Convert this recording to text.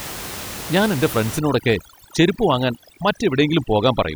ഞാൻ എന്റെ ഫ്രെണ്ട്സിനോടൊക്കെ ചെരുപ്പു വാങ്ങാൻ മറ്റെവിടെയെങ്കിലും പോകാൻ പറയും.